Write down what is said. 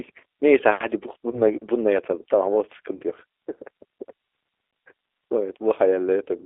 Neyse hadi bu, bununla, bununla yatalım. Tamam o sıkıntı yok. Evet bu hayalle yatabiliriz.